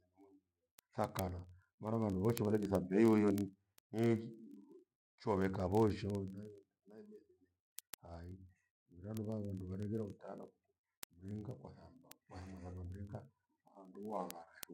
bithabuni thakaro maana vandu voshe walejithambia hiyohiyoni nyii- chwaveka voshe hoi- nai- na ibethenyi hai. Mira luva vandu variverotana kwia mringa kwa thamba. Maana kwatha mringa wandu walayashuma